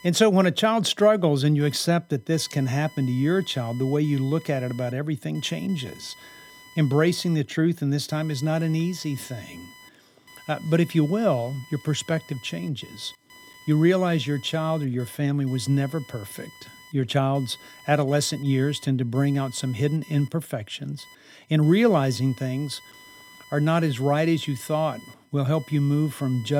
And so when a child struggles and you accept that this can happen to your child, the way you look at it about everything changes. Embracing the truth in this time is not an easy thing. Uh, but if you will, your perspective changes you realize your child or your family was never perfect. Your child's adolescent years tend to bring out some hidden imperfections, and realizing things are not as right as you thought will help you move from